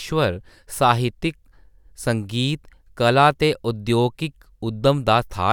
महेश्वर साहित्यक, संगीत, कला ते औद्योगिक उद्यम दा थाह्‌र